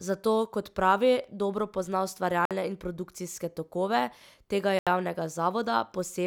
Zato, kot pravi, dobro pozna ustvarjalne in produkcijske tokove tega javnega zavoda